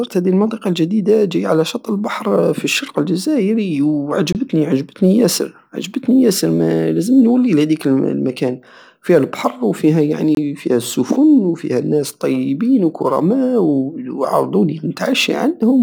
زرت هده المنطقة الجديدة جاية على شط البحر في الشرق الجزائري وعجبتني عجبتني ياسر- عجبتني ياسر ما- لازم نوليلها لهديك المكان فيه لبحر وفيه يعني وفيه السفن وفيه الناس الطيبين وكرمى وعرضوني نتعشى عندهم